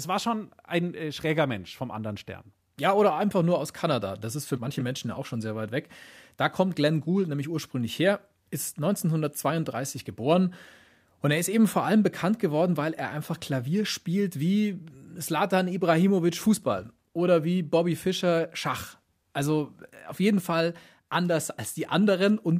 war schon ein äh, schräger Mensch vom anderen Stern. Ja, oder einfach nur aus Kanada. Das ist für manche Menschen ja auch schon sehr weit weg. Da kommt Glenn Gould nämlich ursprünglich her, ist 1932 geboren. Und er ist eben vor allem bekannt geworden, weil er einfach Klavier spielt wie Slatan Ibrahimovic Fußball oder wie Bobby Fischer Schach. Also äh, auf jeden Fall anders als die anderen und